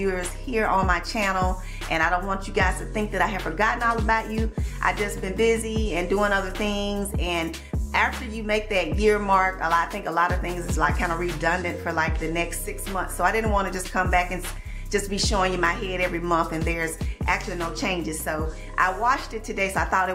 viewers here on my channel. And I don't want you guys to think that I have forgotten all about you. I've just been busy and doing other things. And after you make that year mark, a I think a lot of things is like kind of redundant for like the next six months. So I didn't want to just come back and just be showing you my head every month and there's actually no changes. So I watched it today, so I thought it